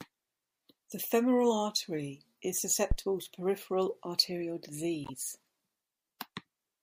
The femoral artery is susceptible to peripheral arterial disease.